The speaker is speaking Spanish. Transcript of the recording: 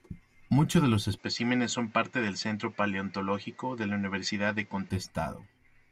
Muchos de los especímenes son parte del "Centro Paleontológico" de la Universidade do Contestado.